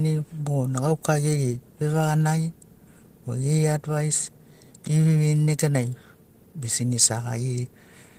mogoni gauka geri vevaganagi o geri advais eve veini neganai bisini sagagi